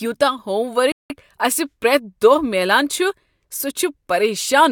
یوتاہ homework اسہ پرٛیتھ دۄہ میلان چھ سہ چھ پریشان